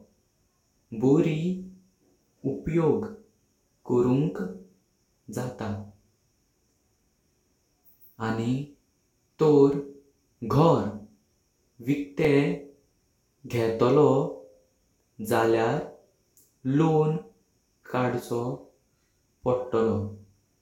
बोरी उपयोग करुंक जाता। आणि तोर घर विकतें घेतलो जाल्यार लोन काडचो पडतोलो